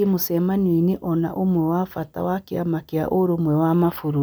mũcemanio-inĩ o na ũmwe wa bata wa kĩama kĩa Ũrũmwe wa Mabũrũri